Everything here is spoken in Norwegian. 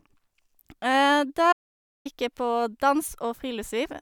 Der gikk jeg på dans og friluftsliv.